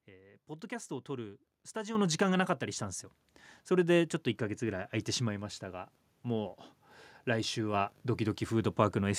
えー、ポッドキャストを撮るスタジオの時間がなかったりしたんですよ。それでちょっと1ヶ月ぐらい空いてしまいましたがもう来週はドキドキフードパークの